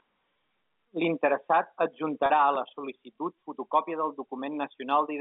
L'interessat adjuntarà a la sol·licitud fotocòpia del document nacional